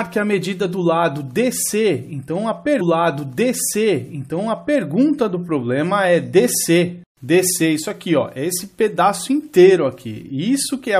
que a medida do lado DC, então a pergunta do problema é DC descer isso aqui, ó, é esse pedaço inteiro aqui. Isso que é a